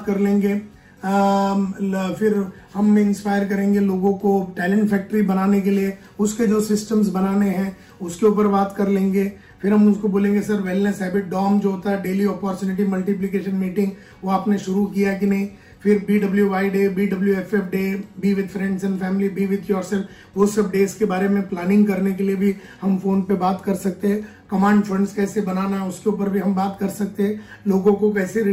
कर लेंगे आ, um, फिर हम इंस्पायर करेंगे लोगों को टैलेंट फैक्ट्री बनाने के लिए उसके जो सिस्टम्स बनाने हैं उसके ऊपर बात कर लेंगे फिर हम उसको बोलेंगे सर वेलनेस हैबिट डॉम जो होता है डेली अपॉर्चुनिटी मल्टीप्लीकेशन मीटिंग वो आपने शुरू किया कि नहीं फिर B W Y day B W F F day be with friends and family be with yourself वो सब डेज के बारे में प्लानिंग करने के लिए भी हम फोन पे बात कर सकते हैं कमांड फंड्स कैसे बनाना है उसके ऊपर भी हम बात कर सकते हैं लोगों को कैसे